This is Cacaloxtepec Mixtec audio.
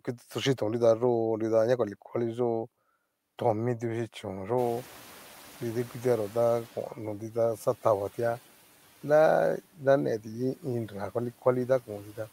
kito to yitón nritaxo nrida ña kuali kualiyó, tomituchi chón yo'o nrida ikutia yó ta kointa ta xa tavatia nra naneti in iin nra koali koali ta konti tá